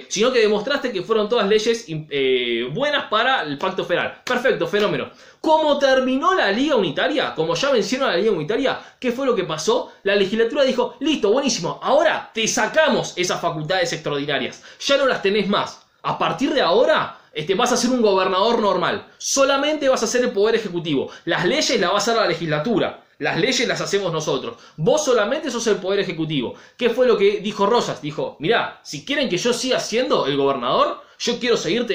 sino que demostraste que fueron todas leyes eh, buenas para el pacto federal. Perfecto, fenómeno. Como terminó la Liga Unitaria, como ya mencionó la Liga Unitaria, ¿qué fue lo que pasó? La legislatura dijo, listo, buenísimo, ahora te sacamos esas facultades extraordinarias, ya no las tenés más. A partir de ahora, este, vas a ser un gobernador normal, solamente vas a ser el poder ejecutivo, las leyes las va a hacer la legislatura. Las leyes las hacemos nosotros. Vos solamente sos el poder ejecutivo. ¿Qué fue lo que dijo Rosas? Dijo, mirá, si quieren que yo siga siendo el gobernador, yo quiero seguir